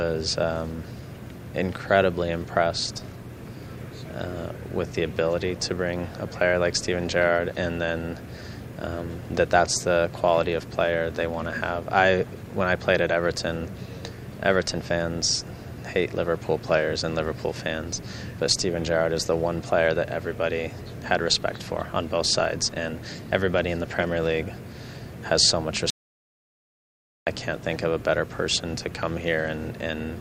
was um, incredibly impressed uh, with the ability to bring a player like Steven Gerrard and then um, that that's the quality of player they want to have. I When I played at Everton, Everton fans hate Liverpool players and Liverpool fans, but Steven Gerrard is the one player that everybody had respect for on both sides, and everybody in the Premier League has so much I can't think of a better person to come here and, and